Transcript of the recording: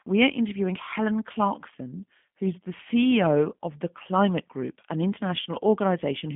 We are interviewing Helen Clarkson, who's the CEO of the Climate Group, an international organization